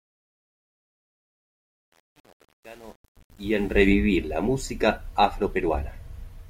Figura clave en el folklore latinoamericano y en revivir la música afroperuana.